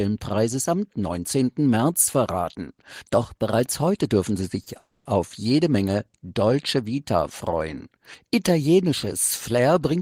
Hörfilmpreises am 19. März verraten. Doch bereits heute dürfen Sie sich auf jede Menge deutsche Vita freuen. Italienisches Flair bringt